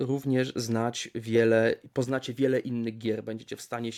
również znać wiele, poznacie wiele innych gier, będziecie w stanie się